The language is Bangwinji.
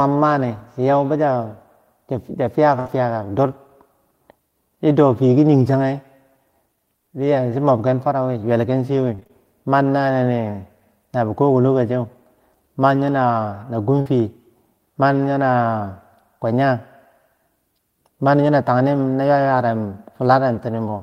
mammane shi you bosa fiya ka fiya ka dor, shido fiyeh kiyi change chiya chi bomken faro wi, man nani biko kilokoshe, man yonah na gomfe, man yonah kwanyah, mani yona tangnim na ywaywarim kwala ne tinimbo,